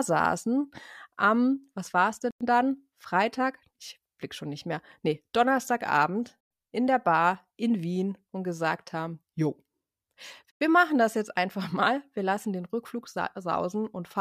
saßen am, was war es denn dann? Freitag? Ich blick schon nicht mehr. Nee, Donnerstagabend in der Bar in Wien und gesagt haben, jo, wir machen das jetzt einfach mal. Wir lassen den Rückflug sa sausen und